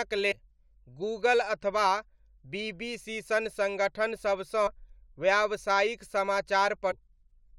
Google अथवा BBC सन सङ्गठन सबसँ व्यावसायिक समाचार